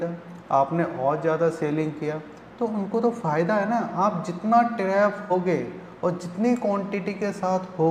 आपने और ज़्यादा सेलिंग किया तो उनको तो फ़ायदा है ना आप जितना ट्रैप होगे और जितनी क्वांटिटी के साथ